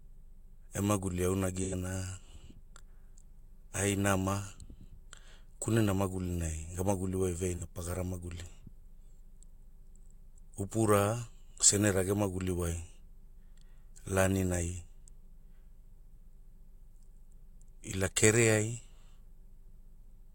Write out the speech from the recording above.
E maguli auna agiana, ai nama, kunena magulinai ga maguli wai veaina pagara maguli, upura, senera ge maguli wai, lani nai kereai,